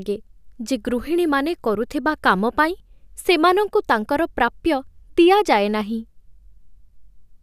ଲାଗେ ଯେ ଗୃହିଣୀମାନେ କରୁଥିବା କାମ ପାଇଁ ସେମାନଙ୍କୁ ତାଙ୍କର ପ୍ରାପ୍ୟ ଦିଆଯାଏ ନାହିଁ।